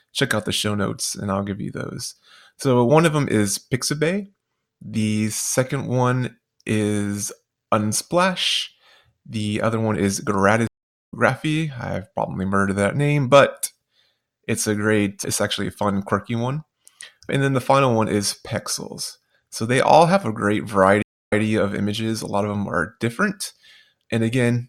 check out the show notes and I'll give you those. So one of them is Pixabay. The second one is Unsplash. The other one is Gratisography. I've probably murdered that name, but it's a great, it's actually a fun, quirky one. And then the final one is Pexels. So they all have a great variety of images. A lot of them are different. And again,